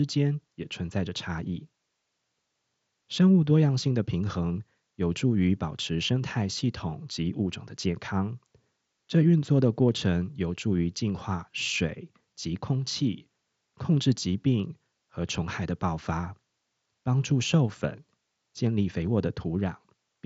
间也存在着差异。生物多样性的平衡有助于保持生态系统及物种的健康。这运作的过程有助于净化水及空气，控制疾病和虫害的爆发，帮助授粉，建立肥沃的土壤，